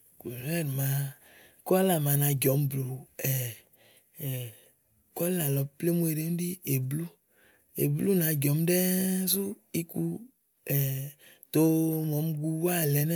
kùleur màa kɔ̀là màa na jɔɔmi kɔ̀là le blù plémù eɖe éblú, éblú là jɔ̀mi ɖɛ́ɛ́ sú iku tòo máa ɔmi gu búáá éè